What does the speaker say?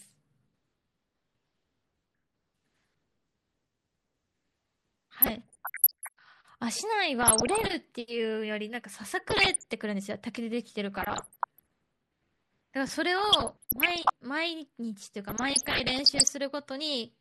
す。はい。足内は折れるっていうより、なんかささくれってくるんですよ。竹でできてるから。だからそれを毎、毎日というか毎回練習するごとに、